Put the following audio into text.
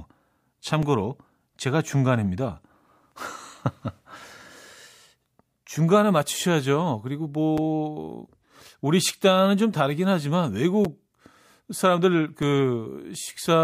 참고로 제가 중간입니다. 중간에 맞추셔야죠. 그리고 뭐 우리 식단은 좀 다르긴 하지만 외국 사람들 그 식사하는